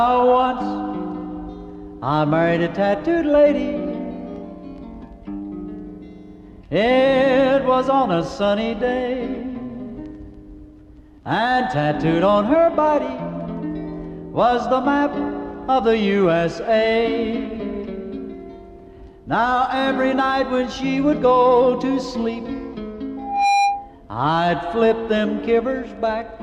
Now once I married a tattooed lady. It was on a sunny day. And tattooed on her body was the map of the USA. Now every night when she would go to sleep, I'd flip them kivers back